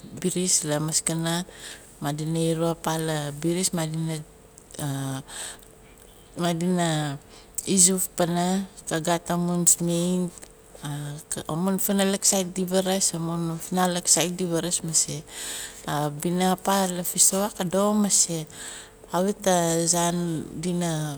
biris lamaskana madina iru apa la biris madina madina izuf pana ka gat amun cement amun funalik zait di varaas maah amun a funalik zait di varaas mase, abina apan fissoa ka doxo mase kawit azaan dina